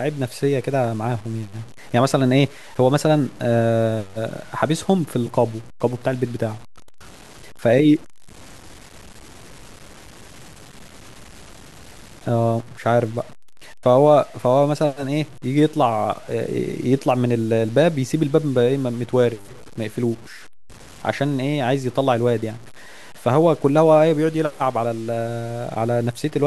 ألعاب نفسية كده معاهم يعني يعني مثلا ايه هو مثلا آه، آه، حابسهم في القابو القابو بتاع البيت بتاعه فايه اه مش عارف بقى فهو فهو مثلا ايه يجي يطلع آه، يطلع من ال- الباب يسيب الباب بقى إيه، متوارب ما يقفلوش عشان ايه عايز يطلع الواد يعني فهو كلها هو ايه بيقعد يلعب على ال- على نفسية الواد